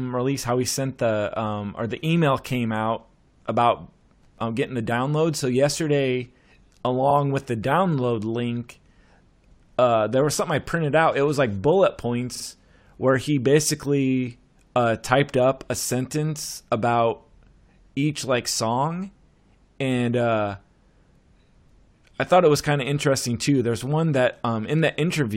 release, how he sent the um, or the email came out about um, getting the download. So yesterday, along with the download link, uh, there was something I printed out. It was like bullet points where he basically uh, typed up a sentence about each like song, and uh, I thought it was kind of interesting too. There's one that um, in the interview